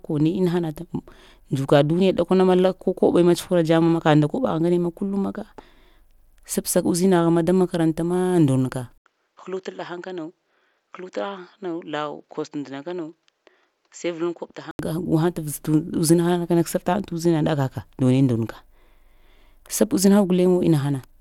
ko ne inahana dzuka duniya ɗakana ma lako koɓe ma tsuhura dzamma kagh nda koɓagh ŋgane ma kulluma ka səbsa uzinagh ma day makaranta ma ndonka, həlutal təhən kano, kəluta tahəŋ kano la kos't unndna kano sai ⱱaluŋ koɓ tahaŋ uzinhana kəsaftahaŋ tə uzinaɗa kaka to naye ndonka sab uzinha guleŋwo inahana